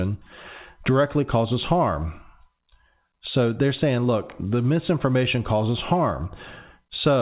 directly causes harm. So they're saying, look, the misinformation causes harm. So